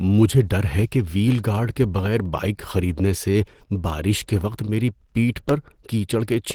مجھے ڈر ہے کہ وہیل گارڈ کے بغیر بائیک خریدنے سے بارش کے وقت میری پیٹھ پر کیچڑ کے